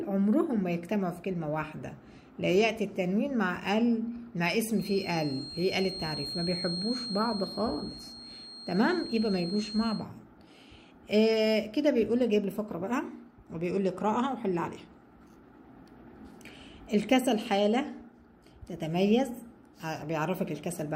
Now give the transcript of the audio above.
عمرهم ما يجتمعوا في كلمة واحدة لا يأتي التنوين مع ال مع اسم فيه ال هي ال التعريف ما بيحبوش بعض خالص تمام يبقى ما يجوش مع بعض آه كده بيقول لي جايب لي فقره بقى وبيقول لي اقراها وحل عليها الكسل حاله تتميز آه، بيعرفك الكسل بقى